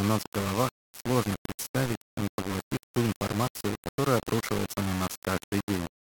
нас в головах, сложно представить, не поглотив ту информацию, которая обрушивается на нас каждый день.